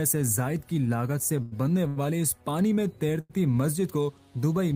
से जायद की लागत से बनने वाली इस पानी में तैरती मस्जिद को दुबई